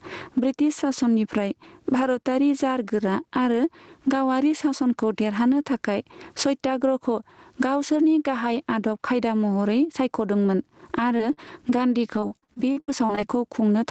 British सासननिफ्राय भारतारि जारगोरा आरो गावारि सासनखौ देरहानो थाखाय सत्याग्रहखौ गावसोरनि गाहाय आदब खायदा महरै सायख'दोंमोन आरो गान्धीखौ बे फोसावनायखौ खुंनो